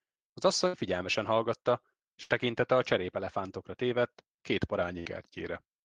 Az asszony figyelmesen hallgatta, s tekintete a cserép elefántokra tévedt, két parányi kertjére.